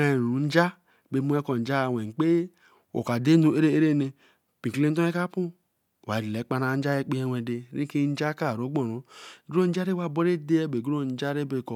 wenru nja denu are are, mpee kele ton ka pun. oka kpanae nja ka dei, njakar ogbonru. Goren jar ba baere dei bae kor